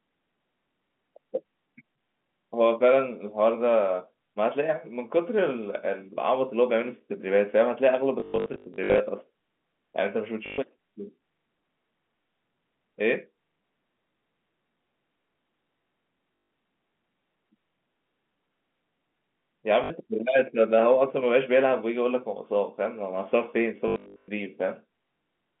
هو فعلا الحوار ده ما هتلاقي من كتر ال- العبط اللي هو بيعمله في التدريبات فاهم هتلاقي أغلب إصاباته في التدريبات أصلا يعني أنت مش بتشوفه إيه؟ يا عم انت بالله، ده ده هو اصلا ما بقاش بيلعب ويجي يقول لك هو مصاب فاهم هو مصاب فين؟ مصاب في التدريب فاهم؟